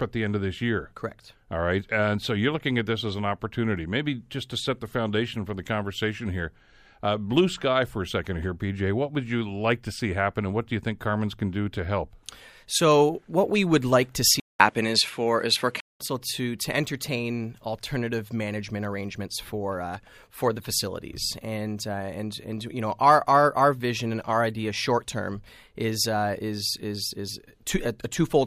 at the end of this year. Correct. All right. And so you're looking at this as an opportunity, maybe just to set the foundation for the conversation here. Uh, blue sky for a second here, PJ. What would you like to see happen, and what do you think Carmen's can do to help? So what we would like to see happen is for is for council to to entertain alternative management arrangements for uh, for the facilities and uh, and and you know our, our our vision and our idea short term is uh, is is is two, a, a twofold